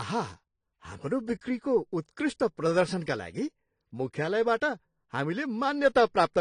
आहा! हाम्रो बिक्रीको उत्कृष्ट प्रदर्शनका लागि मुख्यालयबाट हामीले मान्यता प्राप्त